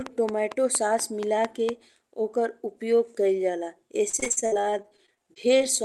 tomato sauce मिला के ओकर उपयोग कइल जाला, ई से सलाद बहुत